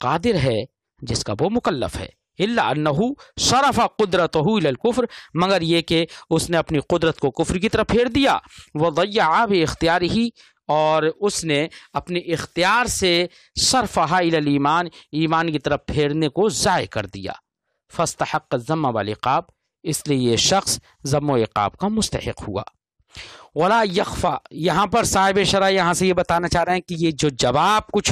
कादिर है जिसका वो मुकल्लफ है इल्लाहू शरफ़ा कुदरत कुफ़्र मगर ये कि उसने अपनी कुदरत को कुफ्र की तरफ फेर दिया वैया आब इख्तियार ही और उसने अपने इख्तियार से शरफ़ा ईमान ईमान की तरफ फेरने को ज़ाय कर दिया फ़स्त हक ज़म्मा वाले काब इसलिए ये शख्स ज़म इक़ाब का मुस्तक हुआ वला यखफ़ा यहाँ पर साहिब शरा यहाँ से ये बताना चाह रहे हैं कि ये जो जवाब कुछ